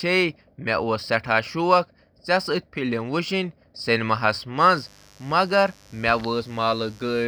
اوسُس خۄش، مےٚ چھِ تۄہہِ سۭتۍ اکھ فِلم وٕچھٕنۍ۔ مگر اکھ مال گیڈ